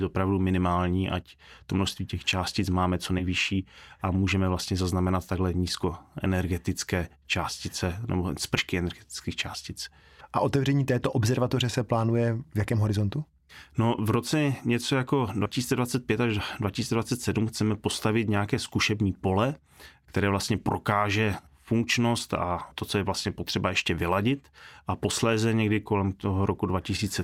opravdu minimální, ať to množství těch částic máme co nejvyšší a můžeme vlastně zaznamenat takhle energetické částice nebo spršky energetických částic. A otevření této observatoře se plánuje v jakém horizontu? No v roce něco jako 2025 až 2027 chceme postavit nějaké zkušební pole, které vlastně prokáže funkčnost a to, co je vlastně potřeba ještě vyladit. A posléze někdy kolem toho roku 2030